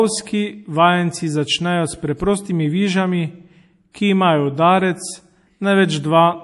vajenci začnejo s preprostimi vižami, ki imajo udarec, največ dva,